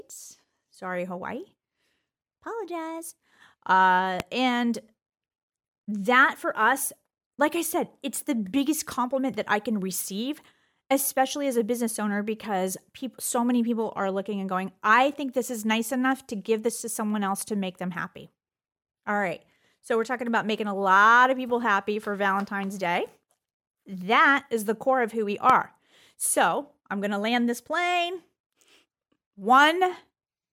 States. Sorry, Hawaii. Apologize. Uh, and that for us, like I said, it's the biggest compliment that I can receive, especially as a business owner, because people, so many people are looking and going, I think this is nice enough to give this to someone else to make them happy. All right. So we're talking about making a lot of people happy for Valentine's Day. That is the core of who we are. So I'm going to land this plane. One